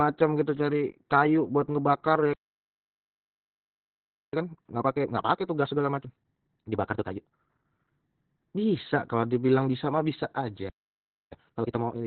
macam gitu cari kayu buat ngebakar ya kan nggak pakai nggak pakai tuh gas segala macam, dibakar tuh kayu bisa kalau dibilang bisa mah bisa aja kalau kita mau ini